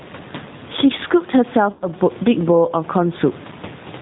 she scooped herself a bowl big bowl of Corn Soup